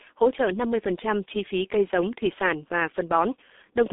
hỗ trợ 50% chi phí cây giống, thủy sản và phân bón. Đồng thời